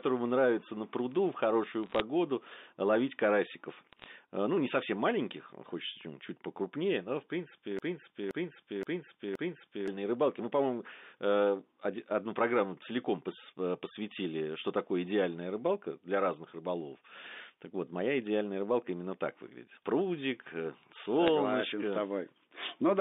которому нравится на пруду в хорошую погоду ловить карасиков э, ну, не совсем маленьких, хочется чем чуть покрупнее, но, в принципе, идеальной рыбалки. Мы, по-моему, э, одну программу целиком э, посвятили, что такое идеальная рыбалка для разных рыболовов. Так вот, моя идеальная рыбалка именно так выглядит. Прудик, солнышко. Согласен с тобой. Ну,